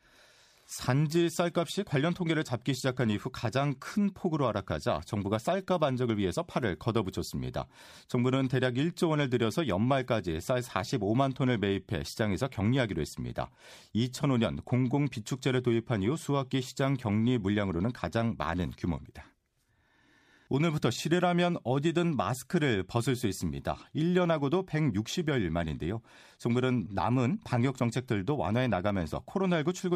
산지 쌀값이 관련 통계를 잡기 시작한 이후 가장 큰 폭으로 하락하자 정부가 쌀값 안정을 위해서 팔을 걷어붙였습니다. 정부는 대략 1조 원을 들여서 연말까지 쌀 45만 톤을 매입해 시장에서 격리하기로 했습니다. 2005년 공공비축제를 도입한 이후 수확기 시장 격리 물량으로는 가장 많은 규모입니다. 오늘부터 실외라면 어디든 마스크를 벗을 수 있습니다. 1년하고도 160여일 만인데요. 정부는 남은 방역 정책들도 완화해 나가면서 코로나19 출구